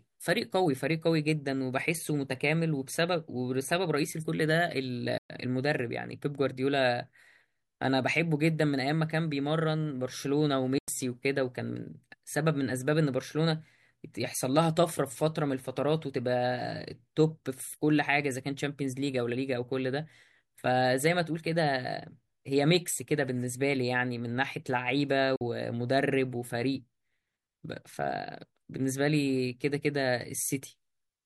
فريق قوي فريق قوي جدا وبحسه متكامل وبسبب وبسبب رئيسي لكل ده ال- المدرب يعني بيب جوارديولا انا بحبه جدا من ايام ما كان بيمرن برشلونة وميسي وكده وكان من سبب من اسباب ان برشلونة يحصل لها طفرة في فترة من الفترات وتبقى التوب في كل حاجة اذا كان تشامبيونز ليج او لا ليجا او كل ده فزي ما تقول كده هي ميكس كده بالنسبة لي يعني من ناحية لعيبة ومدرب وفريق ب- فبالنسبة لي كده كده السيتي